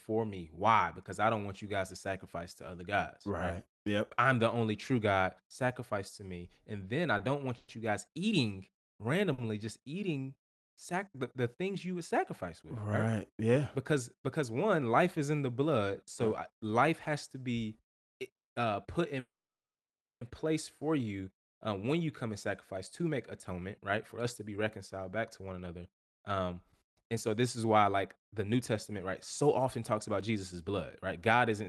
before me why because i don't want you guys to sacrifice to other gods right, right? yep i'm the only true god sacrifice to me and then i don't want you guys eating randomly just eating sac the, the things you would sacrifice with. Right? right. Yeah. Because because one, life is in the blood, so life has to be uh, put in place for you uh, when you come and sacrifice to make atonement, right? For us to be reconciled back to one another. Um, and so this is why like the New Testament, right, so often talks about Jesus' blood, right? God isn't